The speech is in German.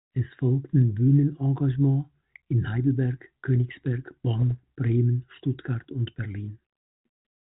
Es folgten Bühnenengagements in Heidelberg, Königsberg, Bonn, Bremen, Stuttgart und Berlin.